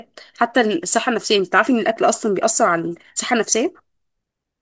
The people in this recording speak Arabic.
حتى الصحه النفسيه انت عارفه ان الاكل اصلا بيأثر على الصحه النفسيه